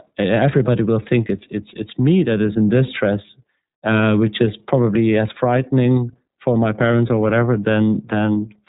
everybody will think it's it's it's me that is in distress, uh, which is probably as frightening for my parents or whatever than than